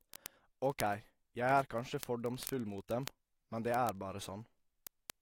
Åkei, jeg er kanskje fordomsfull mot dem, men det er bare sånn.